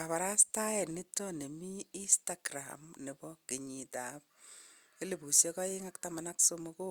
Kabarastaet niton nemii instagram nebo genyit ab 2013